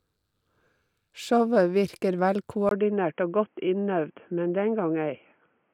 Showet virker velkoordinert og godt innøvd, men den gang ei.